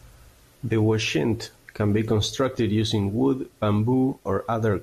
The "washint" can be constructed using wood, bamboo, or other